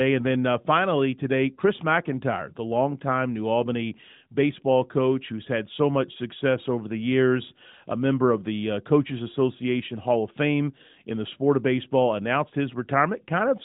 And then uh, finally today, Chris McIntyre, the longtime New Albany baseball coach who's had so much success over the years, a member of the uh, Coaches Association Hall of Fame in the sport of baseball, announced his retirement kind of